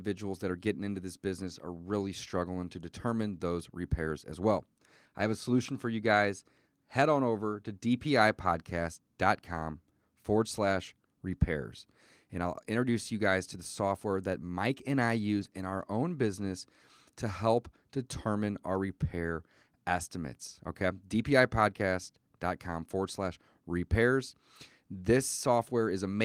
individuals that are getting into this business are really struggling to determine those repairs as well. I have a solution for you guys. Head on over to dpipodcast.com forward slash repairs. And I'll introduce you guys to the software that Mike and I use in our own business to help determine our repair estimates. Okay. DPIpodcast.com forward slash repairs. This software is